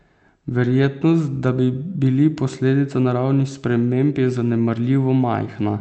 Verjetnost, da bi bili posledica naravnih sprememb, je zanemarljivo majhna.